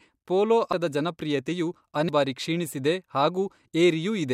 Polo ಆಟದ ಜನಪ್ರಿಯತೆಯು ಅನೇಕ ಬಾರಿ ಕ್ಷೀಣಿಸಿದೆ ಹಾಗೂ ಏರಿಯೂ ಇದೆ.